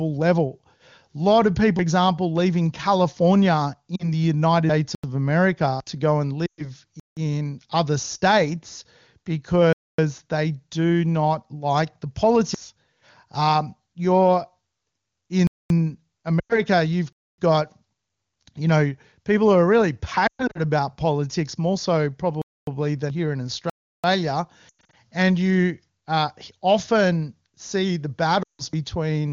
level. A lot of people, example, leaving California in the United States of America to go and live in other states because they do not like the politics. Um, you're in America, you've got, you know, people who are really passionate about politics, more so probably than here in Australia. And you uh, often see the battles between